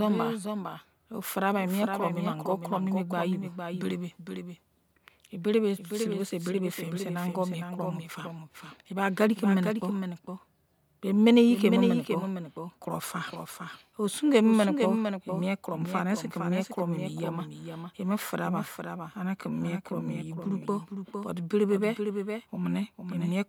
Be izon ba o fara ba kru mene gba ye bo beribe, iberibe seri be se beribr fe me se ane ongu me mien kru mo fa, eba garri ke mena kpo men mene ye ke mo mene kpo knifa oson ke mu mene kpo mien kru mu fa ene se keme mien kni me yama ye me fe de ba ane keme mien kru mo mi ye ma buru kpo but beribe be omene